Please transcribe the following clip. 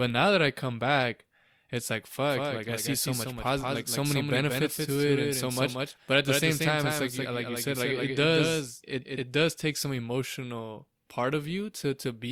but now that I come back, it's like fuck like i see so much positive like so many benefits to it and so much but at the same time it's like like you said like it does it it does take some emotional part of you to to be